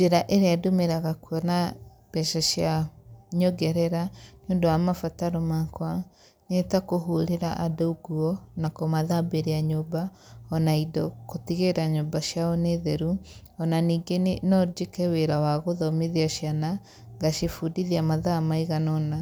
Njĩra ĩrĩa ndũmagĩra kuona mbeca cia nyongerera nĩũndũ wa mabataro makwa nĩtakũhũrĩra andũ nguo na kũmathambĩria nyũmba, ona indo gũtigĩrĩra nyũmba ciao nĩ theru, ona ningĩ no njĩke wĩra wa gũthomithia ciana ngacibundithia mathaa maiganaona,